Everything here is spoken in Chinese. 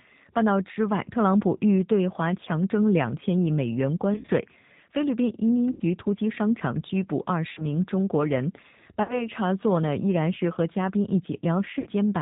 半岛之外，特朗普欲对华强征两千亿美元关税。菲律宾移民局突击商场，拘捕二十名中国人。百茶座呢，依然是和嘉宾一起聊世间百